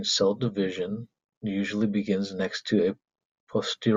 cell division usually begins next to a postoral